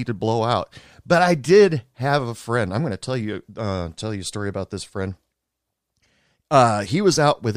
to blow out. But I did have a friend. I'm going to tell you uh, tell you a story about this friend. Uh, he was out with